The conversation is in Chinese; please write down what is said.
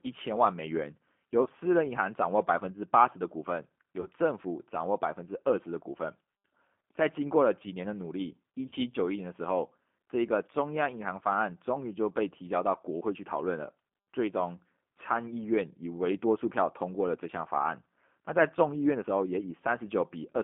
一千万美元，由私人银行掌握百分之八十的股份，由政府掌握百分之二十的股份。在经过了几年的努力。一七九一年的时候，这个中央银行方案终于就被提交到国会去讨论了。最终，参议院以为多数票通过了这项法案。那在众议院的时候，也以三十九比二